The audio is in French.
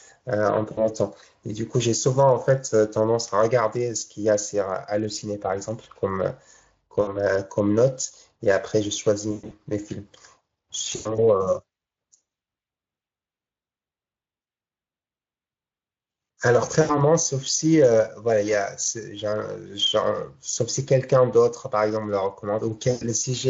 un peu temps. Et du coup, j'ai souvent, en fait, euh, tendance à regarder ce qu'il y a sur euh, Allociné, par exemple, comme, euh, comme, euh, comme note. Et après, je choisis mes films. Sinon, euh, Alors très rarement, sauf si euh, voilà, il y a, c'est- j'ai un- j'ai un- sauf si quelqu'un d'autre, par exemple, le recommande ou quel le sujet